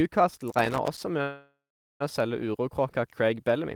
Newcastle regner også med å selge urokråka Craig Bellamy